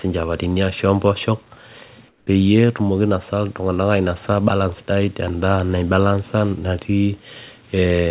inchapatini ompooshok peeyie etumoki ainosaa iltung'anak ainosa balance diet endaa naibalansa natii